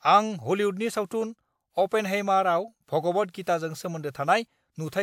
आं हलिउदनि सावथुन "अ'पेनहाइमार"आव भगवद गीताजों सोमोन्दो थानाय